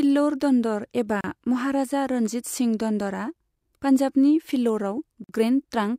फिल्लौर दन्दर एबा महाराजा रणजीत सिंह दन्दरआ पान्जाबनि फिल्लौरआव ग्रैन्ड ट्रांक